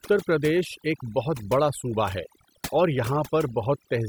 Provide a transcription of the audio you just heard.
اتّر پردیش ایک بہت بڑا صوبہ ہے اور یہاں پر بہت